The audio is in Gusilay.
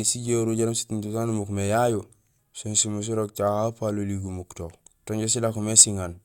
sijahorul jaraam sitiiŋ to taan umuk mé yayu, sin simiir sirok tahu apalolil gumuk to, to inja silakomé siŋaan,